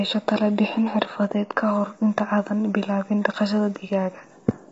hesho talo-bixin xirfadeed ka hor inta aanad bilaabin dhaqashada digaagga.